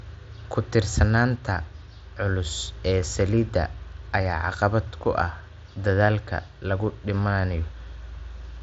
Ku tiirsanaanta culus ee saliidda ayaa caqabad ku ah dadaalka lagu dhimayo